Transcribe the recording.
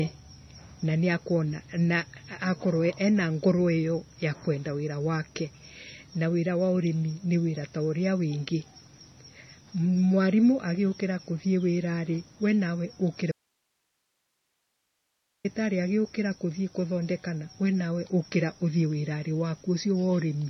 na niakuona na akorwe ena ngoro iyo ya kwenda wira wake na wira wa urimi ni wira ta uria wingi. Mwarimu agiukira kuthiee wirari we nawe ukira Dagitari agiukira kuthie kuthondekana wee nawe ukira uthie wirari waku ucio wa urimi